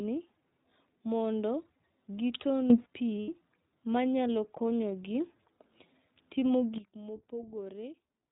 mondo giton pi manyalo konyogi timo gik mopogore